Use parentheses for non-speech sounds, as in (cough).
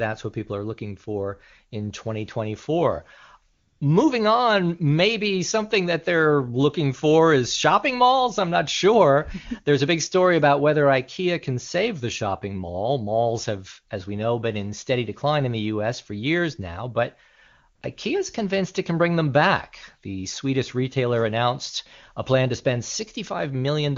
that's what people are looking for in 2024 moving on, maybe something that they're looking for is shopping malls. I'm not sure. (laughs) There's a big story about whether IKEA can save the shopping mall. Malls have, as we know, been in steady decline in the US for years now, but IKEA's convinced it can bring them back. The Swedish retailer announced a plan to spend $65 million